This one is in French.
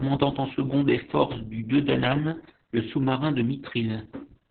Commandant en second des forces du De Dannan, le sous-marin de Mythrill.